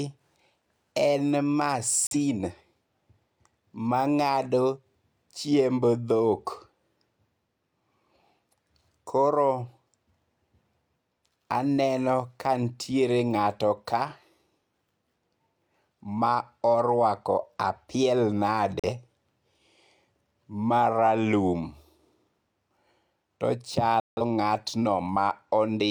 en masin ma ng'ado chiemb dhok. Koro aneno ka nitiere ng'ato ka ma orwako apiel nade ma ralum. Tochalo ng'atno ma